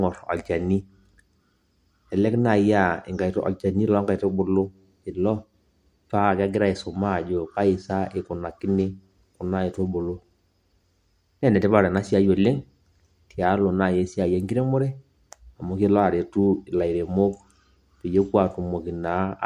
aing'or olchani. Elelek nai ah olchani lonkaitubulu ilo, pakegira aisum ajo kai sa ikunakini kuna aitubulu. Nenetipat enasiai oleng, tialo nai esiai enkiremore, amu kelo aretu ilairemok peyie epuo atumoki naa,